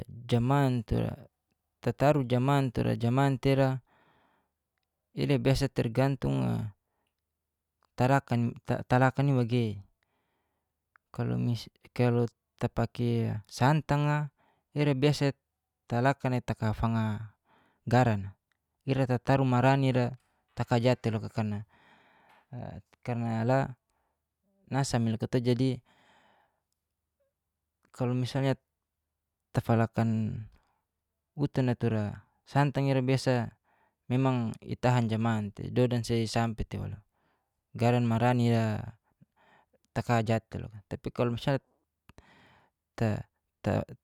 jaman tura tataru jaman tura jaman tai ira, ira biasa tergantung'a talakanai magei kalu tapake santag'a ira biasa talakanai takana fanga garan'a, ira tataru mara nai ira kataja tei loka karna la. Jadi, kalu misalnya tafalakan utanatura santang ira biasa memang i'tahan jaman tei dodansa sampe tewa loka, garan marania kataja tei loka tapi kalu misalnya